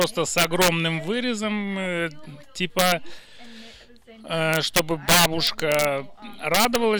просто с огромным вырезом, э, типа Э, чтобы бабушка радовалась,